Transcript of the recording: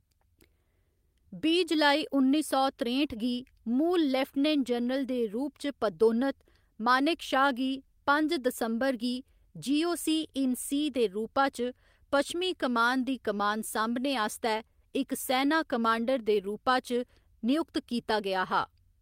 बीह्‌ जुलाई उन्नी सौ त्रेंठ गी मूल लेफ्टिनेंट जनरल दे रूप च पदोन्नत, मानेकशा गी पंज दिसंबर गी G. O. C in C दे रूपा च पश्चिमी कमान दी कमान सांभने आस्तै इक सैना कमांडर दे रूपा च नयुक्त कीता गेआ हा।